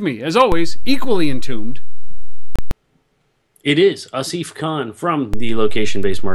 me, as always, equally entombed, it is Asif Khan from the Location Based